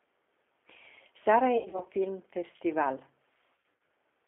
Sarajevo Film Festival.